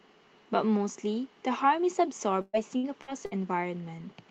but mostly the harm is absorbed by Singapore's environment